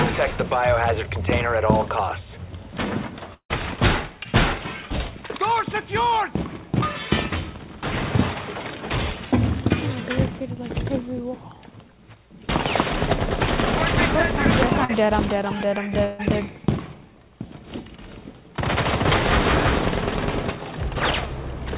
Protect the biohazard container at all costs. Door secured! dead, I'm dead, I'm dead, I'm dead, I'm dead.